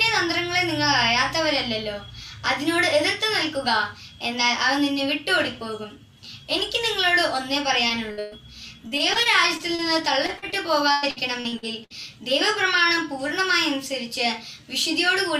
തന്ത്രങ്ങളെ നിങ്ങൾ അറിയാത്തവരല്ലല്ലോ അതിനോട് എതിർത്ത് നിൽക്കുക എന്നാൽ അവൻ നിന്നെ വിട്ടുകൊടിപ്പോകും എനിക്ക് നിങ്ങളോട് ഒന്നേ പറയാനുള്ളൂ ദൈവരാജ്യത്തിൽ നിന്ന് തള്ളപ്പെട്ടു പോകാതിരിക്കണമെങ്കിൽ ദൈവപ്രമാണം പൂർണ്ണമായി അനുസരിച്ച് വിശുദ്ധിയോടുകൂടി